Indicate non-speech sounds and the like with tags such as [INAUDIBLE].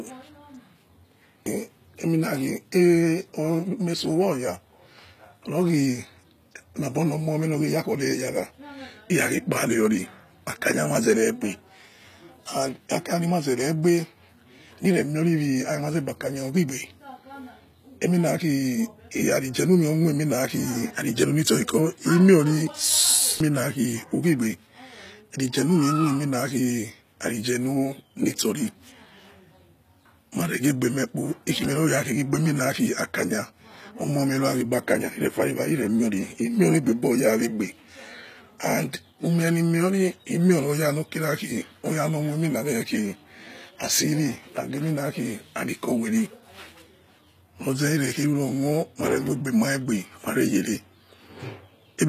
[NOISE] aimena khi emori so oya, kho khe labo om amen no yakhora eyara iyaghe kpa rori akakha maza regbe. And akakha lima gare egbe lire mio ri akakha ughi igbe emina khi airi sori okhue arighehi me mie khi ughi igbe air ighelu orhi ghumi na khi ari ghelu sori tare gbebe mia kpo akakha omi omie lire mo ri imio egbe boya way egbe and umie limreri oya lo moi mi khe asiri rage enima khe arikowen loge ikhiro khu mare khu imsigbe lima reyele igbe